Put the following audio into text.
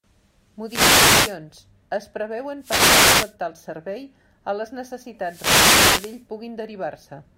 Modificacions: es preveuen per tal d'adaptar el servei a les necessitats reals que d'ell puguin derivar-se.